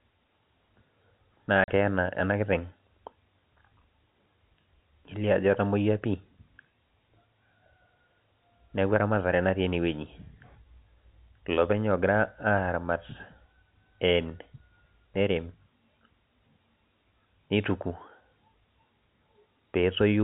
Na keena ena kiteng, kelio ajo etamoyia pi, neeku eramatare natii enewueji. Iloopeny ogira aramat een, nerem, nituku, petoyu